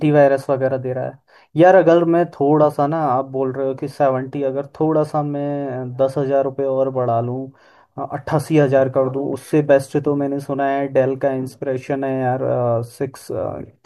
antivirus वगैरह दे रहा है यार अगर मैं थोड़ा सा ना आप बोल रहे हो कि सेवेंटी अगर थोड़ा सा मैं दस हज़ार रुपये और बढ़ा लूँ अट्ठासी हज़ार कर दूँ उससे बेस्ट तो मैंने सुना है डेल का इंस्पिरेशन है यार सिक्स